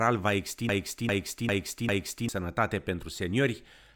va extinde sănătate pentru seniori